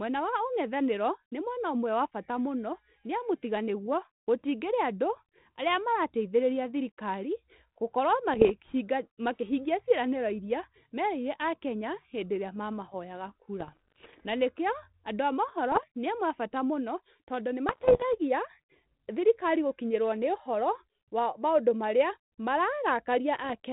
Mwena wa ũngethanĩro, nĩ mwena ũmwe wa bata mũno, nĩ amu tiga nĩo gũtingĩrĩ andũ arĩa marateithĩrĩria thirikari, gũkorwo makĩhingia ciĩranĩro irĩa merĩire akenya hĩndĩ ĩrĩa mamahoyaga kura. Na nĩkĩo andũ a mohoro nĩ amwe a bata mũno, tondũ nĩ mateithagia, thirikari gũkinyĩrwo nĩ ũhoro wa maũndũ marĩa mararakaria akenya,